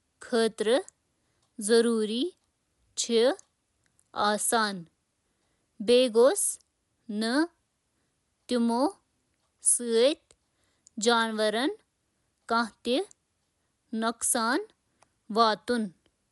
کہ وجہ سۭتۍ جائز آسان۔